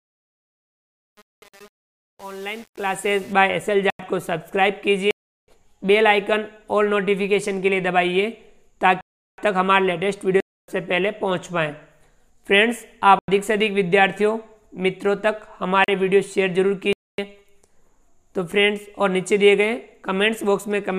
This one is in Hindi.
हमारे इस YouTube channel online classes by S L Jat को सब्सक्राइब कीजिए बेल आइकन ऑल नोटिफिकेशन के लिए दबाइए ताकि तक हमारे लेटेस्ट वीडियो सबसे पहले पहुंच पाएँ फ्रेंड्स आप अधिक से अधिक विद्यार्थियों मित्रों तक हमारे वीडियो शेयर जरूर कीजिए तो फ्रेंड्स और नीचे दिए गए कमेंट्स बॉक्स में कमेंट